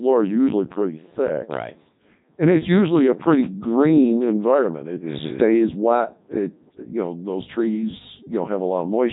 floor is usually pretty thick. Right. And it's usually a pretty green environment. It mm-hmm. stays wet. It, you know, those trees, you know, have a lot of moisture